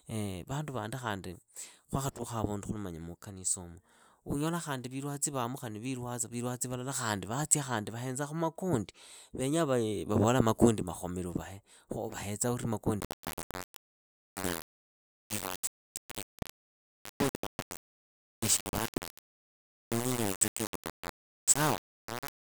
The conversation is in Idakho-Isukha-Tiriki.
vandu vandi khandi khwakhatukha avundu khuli manya muukanisaumu, unyola khandi virwatsi vamu khali niviilwatsa virwatsi valala vatsia khandi vahenzakhu makondi. vavola makondi makhomeru uvahe, khu uvahetsa ore makondi makhomeruaka. virwatsi henzi vulahi vwana, makondi makhomeru lekheli vandu vene vali, munye nyanyitsa kenyu mang'ahuako sawa, muhuraa niku